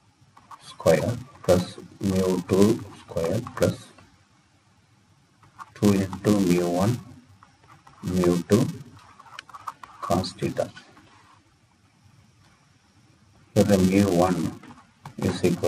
square plus mu 2 square plus 2 into mu 1 mu 2 cos theta. Here the mu 1 is equal